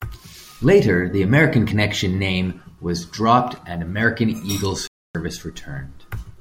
Later, the American Connection name was dropped and American Eagle service returned.